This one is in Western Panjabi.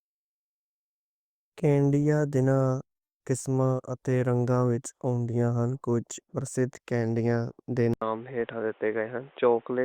کئی قسمیں تے رنگاں وچ آؤندے نیں۔ چاکلیٹ